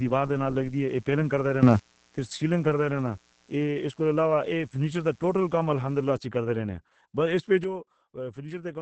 دیوار لگ دے پاؤں کر دینا۔ پھر سیلیںگ کر دینا۔ اس کے علاوہ یے فنیچر ٹوٹل کم الحمدللہ کر دینا۔ اس پر جو فنیچر